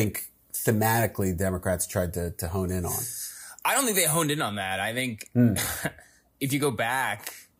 think thematically Democrats tried to, to hone in on? I don't think they honed in on that. I think mm. if you go back,